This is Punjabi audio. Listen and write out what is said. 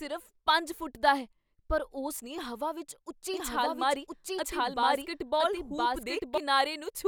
ਸਿਰਫ਼ ਪੰਜ ਦਾ ਫੁੱਟ ਹੈ ਪਰ ਉਸਨੇ ਹਵਾ ਵਿੱਚ ਉੱਚੀ ਛਾਲ ਮਾਰੀ ਅਤੇ ਬਾਸਕਟਬਾਲ ਹੂਪ ਦੇ ਕੀਨਾਰੇ ਨੂੰ ਛੂਹ